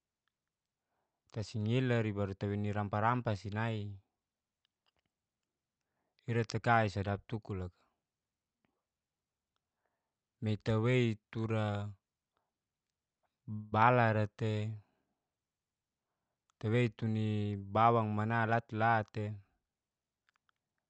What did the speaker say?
tasinyilari baru taweni rampa-rampasi nai ira takai sadap tuku loka. Nai tawei tura balara tei tawei tuni bawang mana la tei la'te